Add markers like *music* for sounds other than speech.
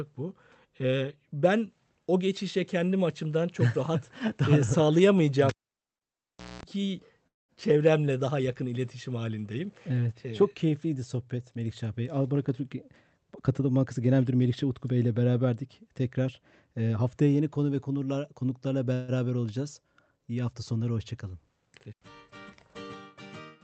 bu. E, ben o geçişe kendim açımdan çok rahat e, *laughs* sağlayamayacağım fiziki çevremle daha yakın iletişim halindeyim. Evet. Şey, çok keyifliydi sohbet Melikşah Bey. Albaraka Türk Katılım Bankası Genel Müdürü Melikşah Utku Bey ile beraberdik. Tekrar e, haftaya yeni konu ve konular konuklarla beraber olacağız. İyi hafta sonları, hoşçakalın.